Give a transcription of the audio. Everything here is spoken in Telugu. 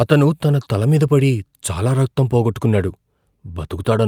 అతను తన తల మీది పడి చాలా రక్తం పోగొట్టుకున్నాడు. బతుకుతాడనుకోను.